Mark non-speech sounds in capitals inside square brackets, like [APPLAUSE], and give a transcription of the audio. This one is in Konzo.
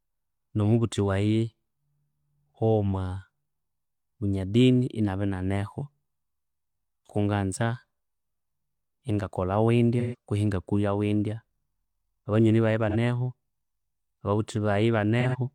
no mubuthi wayi owa mwa [HESITATION] bunya dini inaibya inianeho kunganza ingakolhawo indya kwesi inga kulya windya banywani bayi ibaneho, ababuthi bayi ibaneho